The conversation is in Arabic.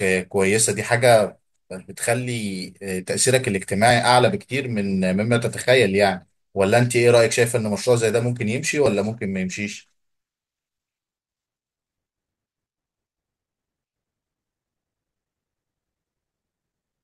آه، كويسه دي حاجه بتخلي آه، تاثيرك الاجتماعي اعلى بكتير من مما تتخيل يعني ولا انت ايه رايك شايف ان مشروع زي ده ممكن يمشي ولا ممكن ما يمشيش